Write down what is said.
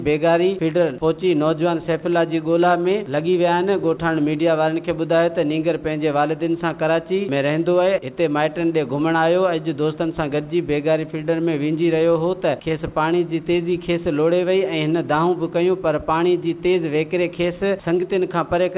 बेगारी feeder पहुची नौजवान सैफुल्ला की ॻोल्हा में लगी वन गोठान मीडिया वाले बुधा तो नींगर पैं वालिदनि से कराची में रहंदो है इतने माइटन डे घुमण આયો અજ દોસ્તન સા ગરજી બેગારી ફિલ્ડર મે વિંજી રહ્યો હોત કેસ પાણી જી તીઝી કેસ લોડે વઈ એન દાહો ભ કયો પર પાણી જી તીઝ વેકરે કેસ સંગતન કા પરે